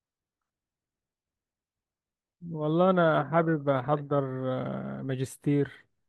والله انا حابب احضر آه، ماجستير